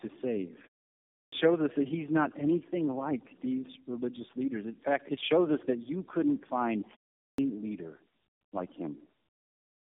to save. shows us that he's not anything like these religious leaders. In fact, it shows us that you couldn't find any leader like him.